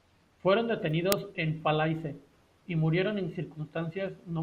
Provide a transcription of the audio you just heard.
Fueron detenidos en Falaise y murieron en circunstancias no